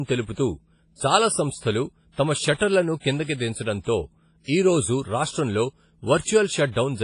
తెలుపుతూ, చాలా సంస్థలు తమ షట్టర్లను కిందికి దించడంతో, ఈ రోజు రాష్ట్రంలో వర్చువల్ షట్డౌన్